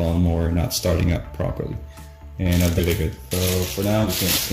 lawnmower not starting up properly. And I've done it before, it works really good. So for now, I'm just gonna